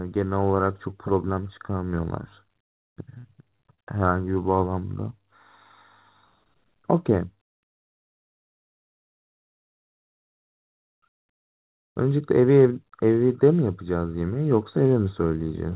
genel olarak çok problem çıkarmıyorlar herhangi bir bağlamda. Okey. Öncelikle evi ev, evde mi yapacağız yemeği yoksa eve mi söyleyeceğiz?